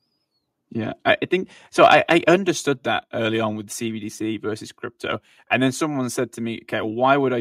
Yeah, I think so. I, I understood that early on with CBDC versus crypto, and then someone said to me, "Okay, why would I